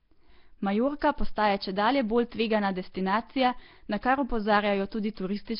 Majorka postaja čedalje bolj tvegana destinacija, na kar opozarjajo tudi turistične